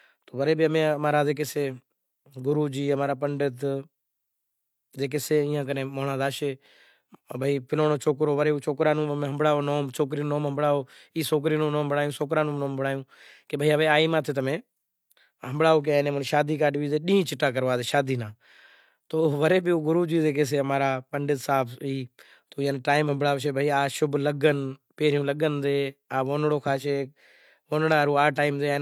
کوئی ایوی اہمیت نتھی زاں